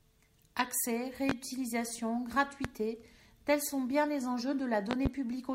Accès, réutilisation, gratuité : tels sont bien les enjeux de la donnée publique